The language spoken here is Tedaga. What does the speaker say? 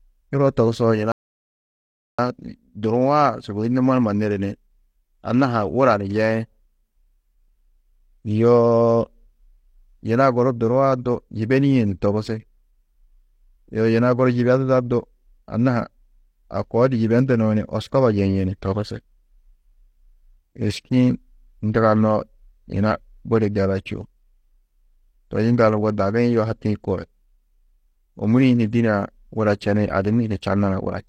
Čuro togusoo yina duruã sûgoi numo numa niri ni anna-ã ha wura ni yeĩ. Yoo yina guru duruã du yibenîe ni togusi. Yo yina guru yebeduda du anna-ã ha a koo di yibendu nuũ ni oskoba yeĩ ni togusi. Êriski-ĩ nduganoo yina budi gala čûo. Toi yiŋgaldu ŋgo dagi-ĩ yahatĩ koo, ômuri-ĩ hi ni dîne-ã wura čeni adimmi hi čanar-ã wura